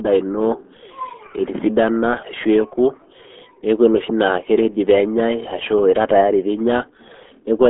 daa ino etisidana ashu eeku neeku enoshi naa ke ready peenyai ashu etaa tayari piinya. Neeku